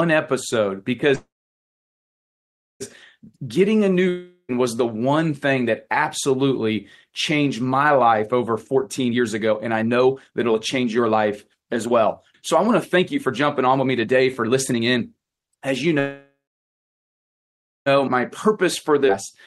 episode, because getting a new was the one thing that absolutely changed my life over 14 years ago. And I know that it'll change your life as well. So I want to thank you for jumping on with me today, for listening in. As you know, my purpose for this podcast